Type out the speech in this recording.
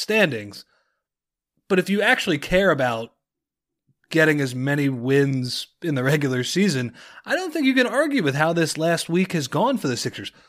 standings. But if you actually care about getting as many wins in the regular season, I don't think you can argue with how this last week has gone for the Sixers.